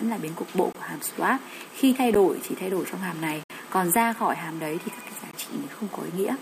là biến cục bộ của hàm swap khi thay đổi chỉ thay đổi trong hàm này còn ra khỏi hàm đấy thì các cái giá trị không có ý nghĩa